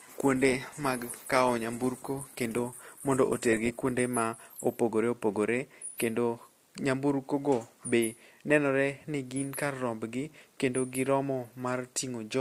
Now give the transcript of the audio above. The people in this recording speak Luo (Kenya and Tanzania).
kuonde mag kawo nyamburko kendo mondo otergi kuonde ma opogore opogore kendo nyamburkogo be nenore ni gin kar rombgi kendo giromo mar ting'o